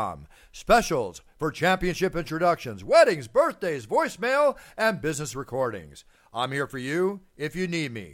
Specials for championship introductions, weddings, birthdays, voicemail, and business recordings. I'm here for you if you need me.